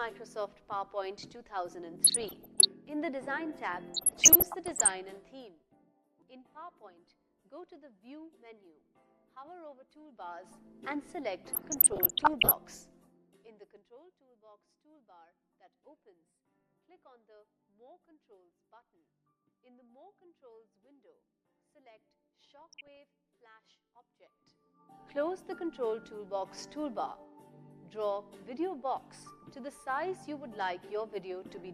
Microsoft PowerPoint 2003. In the Design tab, choose the design and theme. In PowerPoint, go to the View menu, hover over Toolbars and select Control Toolbox. In the Control Toolbox toolbar that opens, click on the More Controls button. In the More Controls window, select Shockwave Flash Object. Close the Control Toolbox toolbar. Draw Video Box to the size you would like your video to be